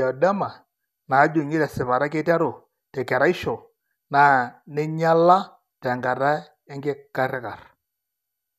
eangioedema najung'i tesipata keiteru tekeraisho naa neinyiala tenkata enkikarikar.